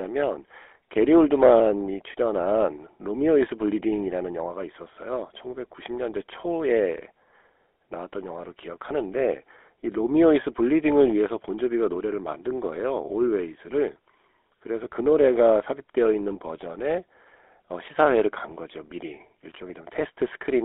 뭐냐면 게리 올드만이 출연한 로미오 이즈 블리딩이라는 영화가 있었어요. 1990년대 초에 나왔던 영화로 기억하는데 이 로미오 이즈 블리딩을 위해서 본조비가 노래를 만든 거예요. 올웨이즈를. 그래서 그 노래가 삽입되어 있는 버전에 어, 시사회를 간 거죠. 미리 일종의 좀 테스트 스크리닝을